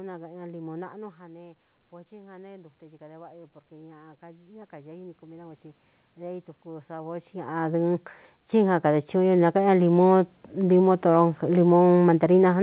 nakaꞌan ña limu naꞌnú jan ne puētsí njan ne é ntute i kāde váꞌa o porke ñaꞌ ñá kaīē úni kumidá ku i de ítuku savā ó ci ñaꞌa dɨɨn tsí nga kade tiun ño ni nakaꞌan ñá lm limon mantarina ján